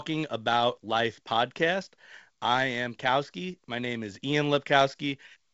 About Life podcast. I am Kowski. My name is Ian Lipkowski.